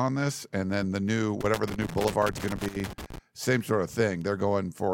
on this, and then the new whatever the new Boulevard's going to be, same sort of thing. They're going for